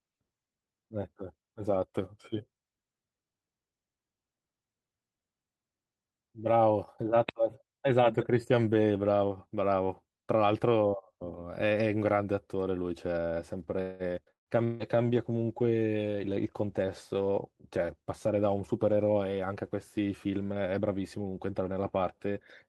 Ecco, esatto, sì. Bravo, esatto, esatto, Christian Bale, bravo, bravo. Tra l'altro è, è un grande attore lui, cioè sempre cambia, cambia comunque il, il contesto, cioè passare da un supereroe anche a questi film è bravissimo comunque entrare nella parte,